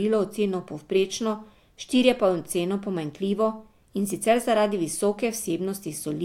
dobilo oceno povprečno, štirje pa oceno pomanjkljivo, in sicer zaradi visoke vsebnosti soli